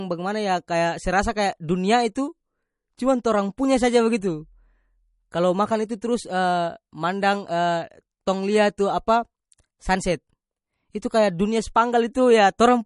bagimana ya kaya serasa kaya dunia itu cuman torang punya saja bagitu kalo makan itu trus mandang tong lia itu apa sanset itu kaya dunia spanggal itu ya torang